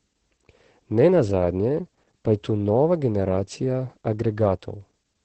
Nenazadnje pa je tu nova generacija agregatov.